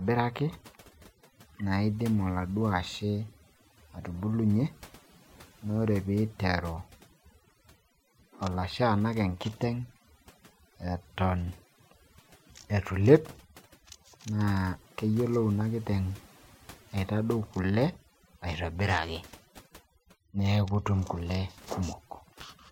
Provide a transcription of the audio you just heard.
aitobiraki, naidim oladuo ashe atubulunye. naa ore pee iteru alashe atanaa enkiteng eton eitu ilep. naa keyiolou ina kiteng aitadou kule aitobiraki. neeku itum kule kumok.